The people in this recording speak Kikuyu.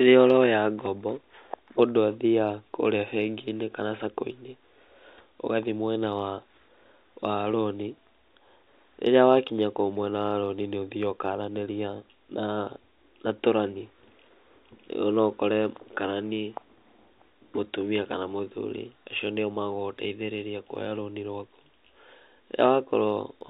Rĩrĩa ũroya ngombo, mũndũ athiaga kũrĩa bengi-inĩ kana saco-inĩ, ũgathi mwena wa wa rũni. Rĩrĩa wakinya kũu mwena wa rũni nĩũthiaga ũkaranĩria na tũrani. No ũkore karani mũtumia kana mũthuri. Acio nĩo magũgũteithĩrĩria kuoya rũni rwaku. Rĩrĩa wakorwo